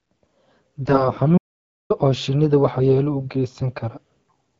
daaw xanuun oo shinnida waxyeelo u geysan kara.